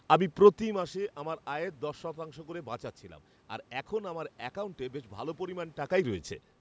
আমি প্রতি মাসে আমার আয়ের দশ শতাংশ করে বাঁচাচ্ছিলাম আর এখন আমার অ্যাকাউন্টে বেশ ভাল পরিমাণ টাকাই রয়েছে।